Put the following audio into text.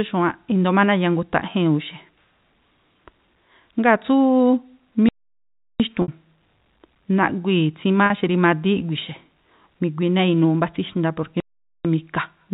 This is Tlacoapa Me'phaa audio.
xu̱wáánꞌ, i̱ndóó má nayangutaꞌjíi̱n ú xe. Ŋgáa̱ tsúúú míxtu̱u̱n, naꞌguii̱ tsímáá xe, rimadíí iꞌguii̱ xe, mi̱gui náa̱ inuu mbá tsíxnda porke mika,